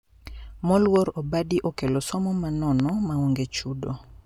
Moluor obadi okelo somo ma nono ma onge chudo